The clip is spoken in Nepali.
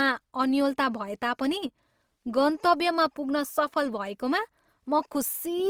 अन्योलता भएता पनि, गन्तव्यमा पुग्न सफल भएकोमा म खुसी